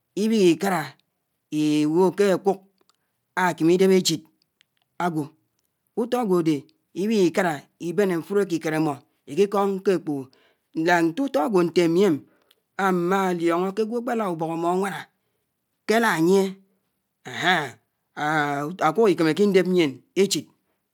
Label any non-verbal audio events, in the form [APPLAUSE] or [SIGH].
ibihi’kárá ibó ké ákuk ákèmi dép áchid ágwò utó ágwò ádè ibihi’kárá ibén ãfud ákikèrè ámò ikikóñ ké ákpògò. Nká nté ùtó ágwò ámi m ámmá lioño ke ágwò ákpè lad ubók ámò ánwáná ké ala nyie [HESITATION] Ákùk ikèmè kè indèp nyién échid.